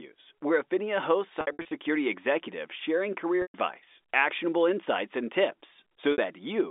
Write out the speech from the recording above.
Interviews, where Aphinia hosts cybersecurity executives sharing career advice, actionable insights, and tips so that you